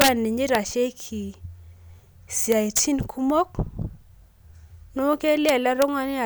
ninye oitasheki istiatin kumok. neeku kelioo ele tungani